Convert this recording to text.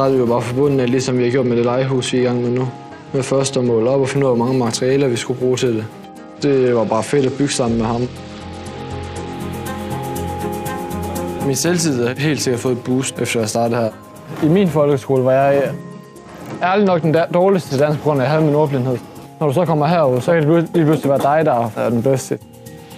vi jo bare forbundet af, ligesom vi har gjort med det legehus, vi er i gang med nu. Med først at måle op og finde ud af, hvor mange materialer vi skulle bruge til det. Det var bare fedt at bygge sammen med ham. Min selvtid har helt sikkert fået et boost, efter jeg startede her. I min folkeskole var jeg ærligt nok den dårligste dansk på grund af, at jeg havde min ordblindhed. Når du så kommer herud, så kan det lige pludselig være dig, der er den bedste.